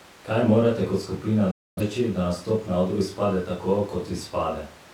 Kaj morate kot skupina doseči, da nastop na odru izpade tako, kot izpade?